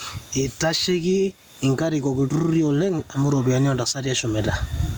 eitasheiki inkarikok ilturrurri oleng amu iropiyiani oontasati eshumita